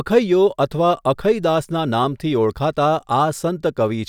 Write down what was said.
અખૈયો અથવા અખઈદાસના નામથી ઓળખાતા આ સંત કવિ